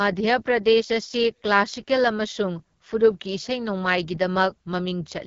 ꯃꯙ꯭ꯌ ꯄ꯭ꯔꯗꯦꯁ ꯑꯁꯤ ꯀ꯭ꯂꯥꯁꯤꯀꯦꯜ ꯑꯃꯁꯨꯡ ꯐꯨꯔꯨꯞꯀꯤ ꯏꯁꯩ ꯅꯣꯡꯃꯥꯏꯒꯤꯗꯃꯛ ꯃꯃꯤꯡ